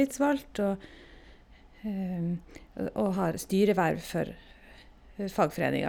tillitsvalgt og og har styreverv for fagforeninga